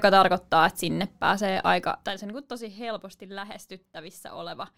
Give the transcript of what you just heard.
tarkoittaa, että sinne pääsee aika, tai se on niin tosi helposti lähestyttävissä oleva